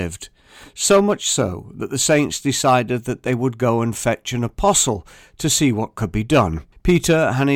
lived, so much so that the saints decided that they would go and fetch an apostle to see what could be done. Peter and